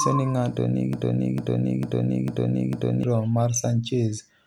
ni ng'ato nigi syndrome mar Sanchez